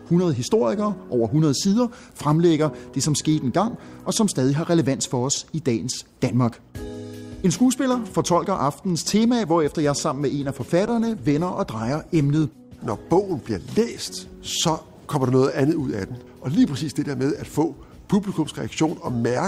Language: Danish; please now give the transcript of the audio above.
100 historikere over 100 sider fremlægger det, som skete engang, og som stadig har relevans for os i dagens Danmark. En skuespiller fortolker aftens tema, hvorefter jeg sammen med en af forfatterne vender og drejer emnet. Når bogen bliver læst, så kommer der noget andet ud af den. Og lige præcis det der med at få publikumsreaktion og mærke